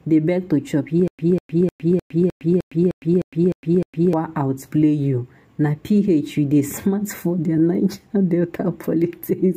They beg to chop. Yes. Okowa outplay you na ph you smart for their niger delta politics